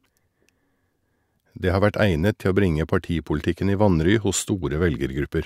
Det har vært egnet til å bringe partipolitikken i vanry hos store velgergrupper.